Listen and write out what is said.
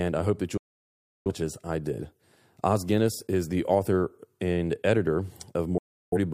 and I hope that you'll much as I did. Os Guinness is the author and editor of more